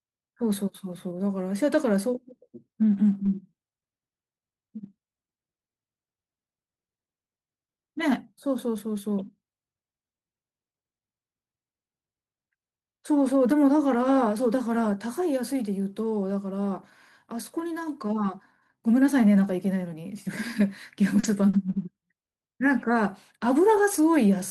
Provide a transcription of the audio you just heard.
そうそうそうそう。だから、私はだからそう、うんうんうん。ね、そうそうそうそう。そうそう。でもだから、そう、だから、高い安いで言うと、だから、あそこになんか、ごめんなさいね、なんかいけないのに、ゲームスーパーなんでなんか、油がすごい安